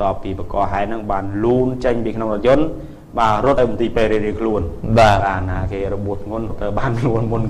ទាប់ពីបកកហែហ្នឹងបានលូនចេញពីក្នុងរថយន្តបាទរៅមន្ទីរពេទ្យរៀងខ្លួនបាទបាទណា គេរបួសធ្ងន់ត់ទៅបានខ្លួនមុន